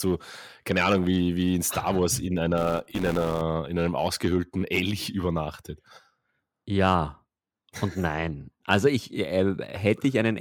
du, keine Ahnung, wie, wie in Star Wars in einer, in einer, in einem ausgehöhlten Elch übernachtet? Ja und nein. Also ich äh, hätte ich einen